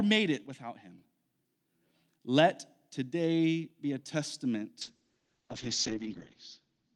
made it without him. Let today be a testament of his saving grace.